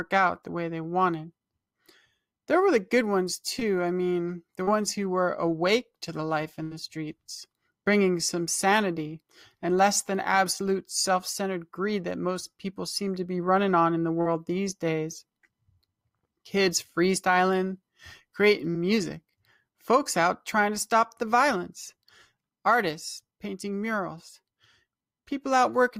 out the way they wanted there were the good ones too. I mean, the ones who were awake to the life in the streets, bringing some sanity and less than absolute self centered greed that most people seem to be running on in the world these days. Kids freestyling, creating music, folks out trying to stop the violence, artists painting murals, people out working